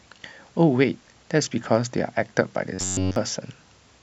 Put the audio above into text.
oh wait that's because they're acted by the same person